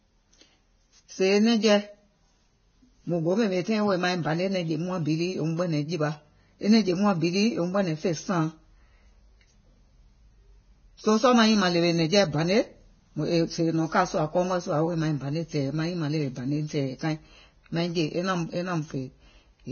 Sèè e nɛ̀ŋjeɛ̀ mùŋ go ɓèmè taìŋ wèè maiŋ banè, e nɛ̀ŋjè muàŋ bi lii èum ɓɛ̀nɛ̀ŋ jìwa, e nɛ̀ŋjè muàŋ bi lii èum ɓɛ̀nɛ̀ŋ fè sàaŋ. Soo sɔɔ̀ maŋ nyìmàŋ ɗèwè nɛ̀ŋjeɛ̀ bàne sèè è nɔ̀ŋ kà sùà kɔɔ mɔ̀ɛ̀ sùà wèè maiŋ banè tɛ̀ɛ̀ wèè maŋ nyìmàŋ ɗèwè bàneiŋ tɛ̀ɛ̀ kaiŋ, maiŋ jè e naum e maum fè